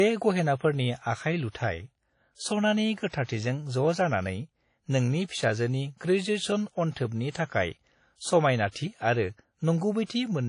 गहेनाफोरनि आखाय-लुथाय, सनानि गोथारथिजों ज' जानानै, नोंनि फिसाजोनि ग्रेजुएशन अनथोबनि थाखाय समायनाथि आरो नंगुबैथि